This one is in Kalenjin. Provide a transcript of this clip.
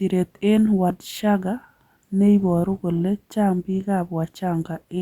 siret ne Wadschagga neiboru kole chang bik ab Wachaga